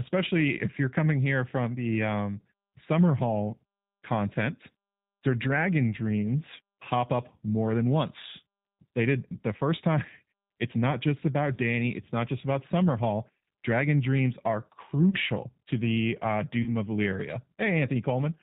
especially if you're coming here from the um, Summerhall content. Their dragon dreams pop up more than once. They did the first time. It's not just about Dany, it's not just about Summerhall. Dragon dreams are crucial to the uh, Doom of Valyria. Hey, Anthony Coleman.